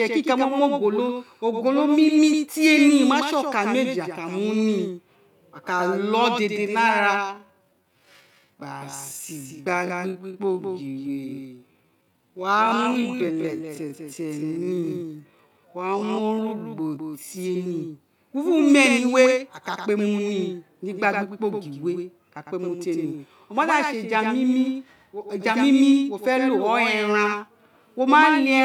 itsekiri a ka mọ mu ogolo mimi tié ni oma okan meji a ka mu ni ino a ka lo dédé ni ara gba sé gbagba kposiri wé wa lo beletietie ni wa mu orugbo tieni even umeni wé a ka kpé mu ni gbagba kpogiri wé a ka mu tie ni o wa da sé eje mimi wa felo were eran wo ma lé